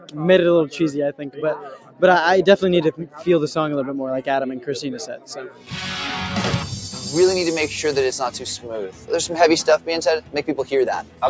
made it a little cheesy. I think, but but I, I definitely need to feel the song a little bit more, like Adam and Christina said. So really need to make sure that it's not too smooth. There's some heavy stuff being said. Make people hear that. I'll